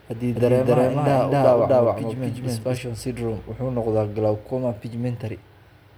Haddii dareemaha indhaha uu dhaawacmo, pigment dispersion syndrome wuxuu noqdaa glaucoma pigmentary.